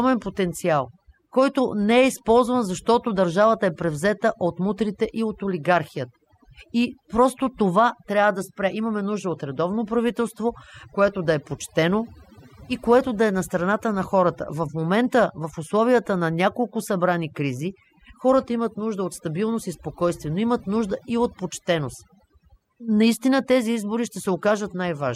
потенциал, който не е използван, защото държавата е превзета от мутрите и от олигархият. И просто това трябва да спре. Имаме нужда от редовно правителство, което да е почтено и което да е на страната на хората. В момента, в условията на няколко събрани кризи, хората имат нужда от стабилност и спокойствие, но имат нужда и от почтеност. Наистина тези избори ще се окажат най-важни.